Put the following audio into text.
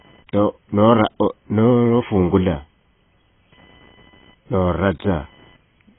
nora- nofungula noura tsa